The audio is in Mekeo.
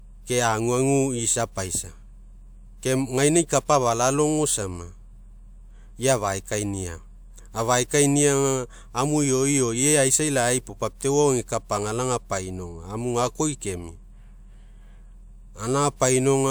ke aguagu isa paisa. Ke gaina ikapa afalogo samagai ia afaekainia, afaekainia aga amu ioi ioi ia eaisai lai puo papiau ao ega kapa agalao aga painaoga amu gakoi kemia. Agalao agapainaoga